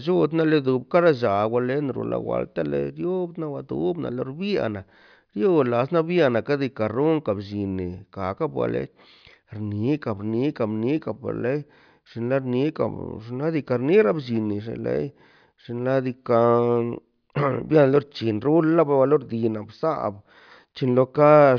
llod nalo do kara sha wale enno la waltele de dio wate urna le biana your la bis biana la dika ron ronka bllini ḻa a ka bueḻe xnika bni kanika bini wale xinla bnika wa xnaꞌ diikaꞌ nira bllin nixa lei xinladika lorla bc̱hin rui lava lordi naabzab chinloka